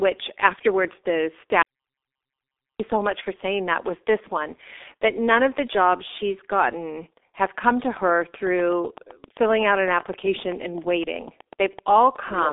which afterwards the staff you so much for saying that was this one that none of the jobs she's gotten have come to her through filling out an application and waiting They've all come